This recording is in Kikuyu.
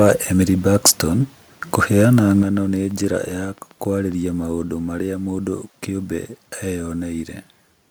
wa Emily Baxtrom, kũheana ng'ano nĩ njĩra ya kwaria maũndũ marĩa mũndũ kĩũmbe eeyoneire